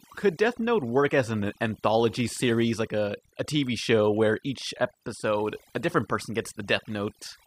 could Death Note work as an anthology series, like a, a TV show where each episode a different person gets the Death Note?